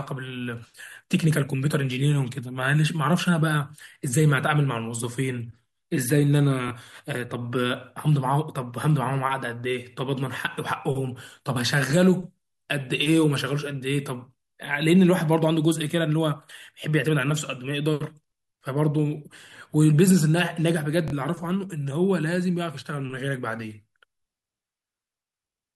علاقه بالتكنيكال كمبيوتر انجينيرنج وكده معلش ما اعرفش انا بقى ازاي ما اتعامل مع الموظفين ازاي ان انا آه، طب همضي معاهم طب همضي معاهم عقد قد ايه طب اضمن حقي وحقهم طب هشغله قد ايه وما شغلوش قد ايه طب آه، لان الواحد برضه عنده جزء كده اللي هو بيحب يعتمد على نفسه قد ما يقدر فبرضه والبيزنس النا- الناجح بجد اللي اعرفه عنه ان هو لازم يعرف يشتغل من غيرك بعدين